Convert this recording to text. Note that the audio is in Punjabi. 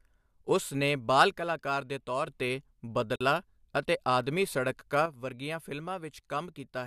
ਉਸ ਨੇ ਬਾਲ ਕਲਾਕਾਰ ਦੇ ਤੌਰ 'ਤੇ 'ਬਦਲਾ' ਅਤੇ 'ਆਦਮੀ ਸੜਕ ਕਾ' ਵਰਗੀਆਂ ਫਿਲਮਾਂ ਵਿੱਚ ਕੰਮ ਕੀਤਾ।